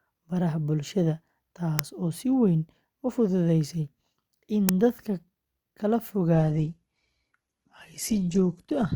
baraha bulshada, taasoo si weyn u fududaysay in dad kala fogaaday ay si joogto ah